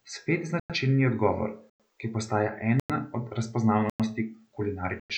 Spet značilni odgovor, ki postaja ena od razpoznavnosti kulinarične